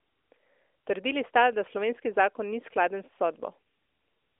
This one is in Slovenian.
Trdili sta, da slovenski zakon ni skladen s sodbo.